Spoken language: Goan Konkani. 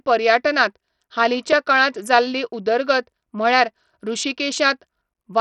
पर्यटनांत हालींच्या काळांत जाल्ली उदरगत म्हळ्यार ऋषिकेशांत